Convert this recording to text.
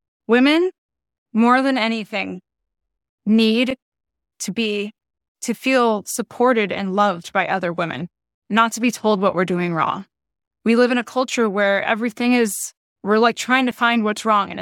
women, more than anything, need to be, to feel supported and loved by other women, not to be told what we're doing wrong. We live in a culture where everything is, we're like trying to find what's wrong. And